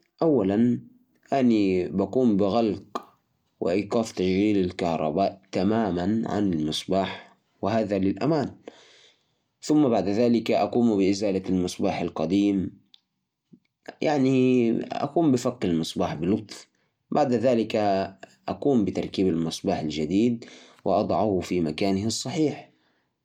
عشان تستبدل مصباح كهربائي، أول شي، طفي الكهرباء من المفتاح، بعدين، استخدم قاعدة المصباح لفك المصباح القديم، وتأكد إنه بارد عشان ما تحرق نفسك، بعد كذا، خذ المصباح الجديد وركبه مكان القديم، بس تأكد إنه